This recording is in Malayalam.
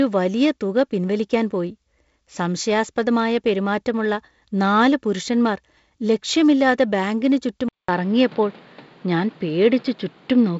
വലിയ തുക പിൻവലിക്കാൻ പോയി, സംശയാസ്പദമായ പെരുമാറ്റമുള്ള നാല് പുരുഷന്മാർ ലക്ഷ്യമില്ലാതെ ബാങ്കിന് ചുറ്റും കറങ്ങിയപ്പോൾ ഞാൻ പേടിച്ച് ചുറ്റും